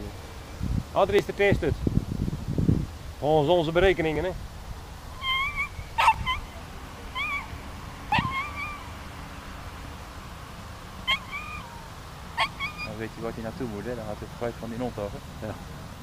weg. is de uit? Volgens onze berekeningen, hè. Dan nou, weet je wat hij naartoe moet, hè. Dan had hij het gebruik van die non